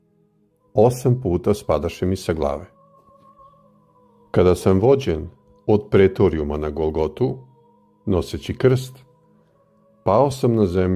osam puta spadaše mi sa glave. Kada sam vođen od pretorijuma na Golgotu, noseći krst, pao sam na zemlju